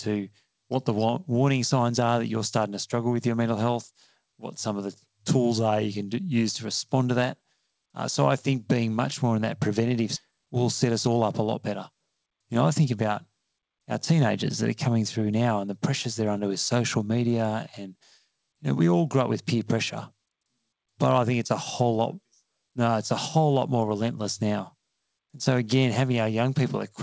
into what the warning signs are that you're starting to struggle with your mental health, what some of the tools are you can do, use to respond to that. Uh, so I think being much more in that preventative will set us all up a lot better. You know, I think about our teenagers that are coming through now and the pressures they're under with social media and you know, we all grow up with peer pressure. But I think it's a whole lot no, it's a whole lot more relentless now. And so again, having our young people equipped